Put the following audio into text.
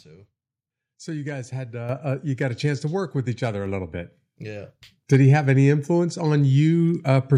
So, so you guys had uh, uh, you got a chance to work with each other a little bit. Yeah. Did he have any influence on you uh,